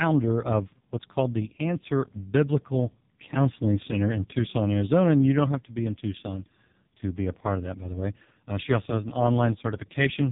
founder of what's called the Answer Biblical Counseling Center in Tucson, Arizona. And you don't have to be in Tucson to be a part of that, by the way. Uh, she also has an online certification